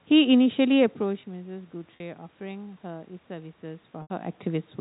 he initially approached Misses Guthrie offering her his services for her activists